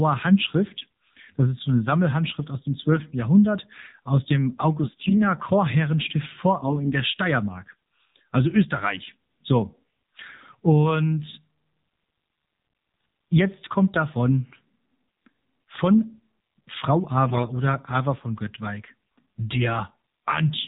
Handschrift. Das ist so eine Sammelhandschrift aus dem 12. Jahrhundert, aus dem Augustiner Chorherrenstift Vorau in der Steiermark, also Österreich. So. Und Jetzt kommt davon von Frau Ava oder Ava von Göttweig, der